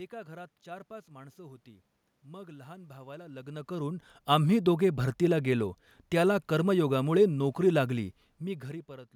एका घरात चार पाच माणसं होती, मग लहान भावाला लग्न करून, आम्ही दोघे भरतीला गेलो, त्याला कर्मयोगामुळे नोकरी लागली, मी घरी परतलो.